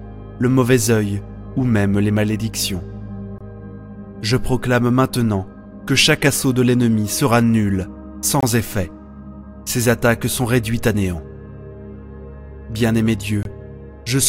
le mauvais œil ou même les malédictions. Je proclame maintenant que chaque assaut de l'ennemi sera nul, sans effet. Ces attaques sont réduites à néant. Bien-aimé Dieu, je